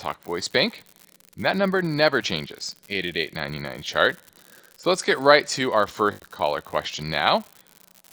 Talk voice bank. And that number never changes, 888 chart. So let's get right to our first caller question now.